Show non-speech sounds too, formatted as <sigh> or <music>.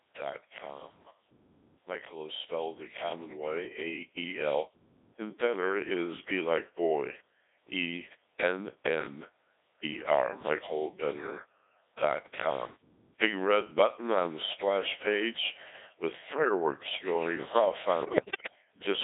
Michael is spelled the common way, A E L, and Benner is be like boy, E N N E-R, michaelbenner.com. Big red button on the splash page with fireworks going <laughs> off on it. Just